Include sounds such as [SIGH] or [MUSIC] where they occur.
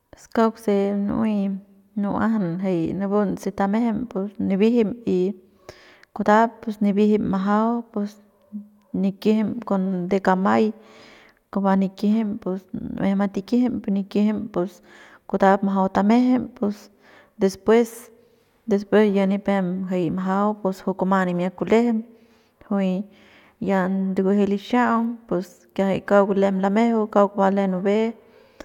Pus kauk se nu'uey nu'uajan jay napun se tamejem pus nibijim [NOISE] y kutap pus nibijim majau [NOISE] pus nikijim con de kamay [NOISE] kuba nikijim pus nu'ueje matikijim pus kutap majau tamejem [NOISE] pues depues después ya nipem jay majau pus juy kuma nimia kulejem juy [NOISE] ya ndukueje lixa'aung pus kiajay kauk lem lamejeu kauk ba lem nube